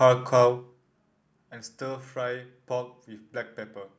Har Kow and stir fry pork with Black Pepper